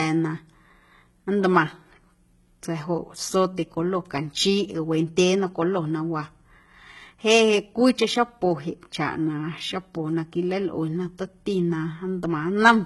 na nntmaⁿ sa̱a̱ joꞌ zote colo canchiiꞌ ee wendyee nnom colo na waa jeꞌ jeꞌ cwiicheⁿ xapo jeꞌ chaꞌ na xapo na quilalꞌue na tomti na ntmaⁿ nnom